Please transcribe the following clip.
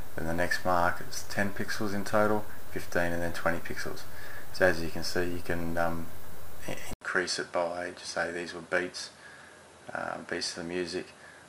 then the next mark is 10 pixels in total 15 and then 20 pixels so as you can see you can um, increase it by just say these were beats, uh, beats of the music,